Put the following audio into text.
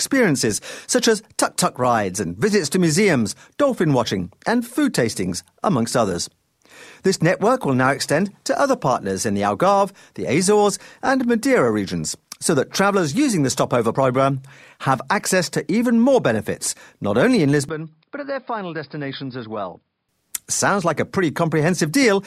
experiences such as tuk tuk rides and visits to museums, dolphin watching, and food tastings, amongst others. This network will now extend to other partners in the Algarve, the Azores, and Madeira regions, so that travellers using the stopover programme have access to even more benefits, not only in Lisbon, but at their final destinations as well. Sounds like a pretty comprehensive deal